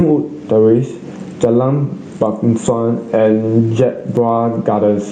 Springwood Terrace Jalan Bangsawan and Jedburgh Gardens